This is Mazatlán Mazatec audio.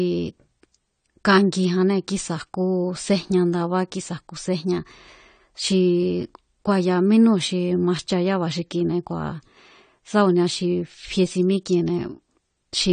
kangijannée̱ kísa̱ jku séjña ndábá kísa̱ jku séjña xi kuya̱a mínúu̱ xi majcha yába̱ xi kine̱ kua̱ sá ku̱nia xi fie si mík'ienne̱ xi